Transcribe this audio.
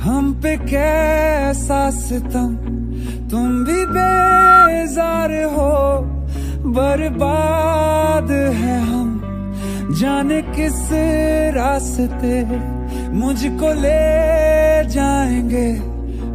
हम पे कैसा सितम तुम भी बेजार हो बर्बाद है हम जाने किस रास्ते मुझको ले जाएंगे